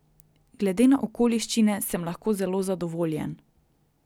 Glede na okoliščine sem lahko zelo zadovoljen.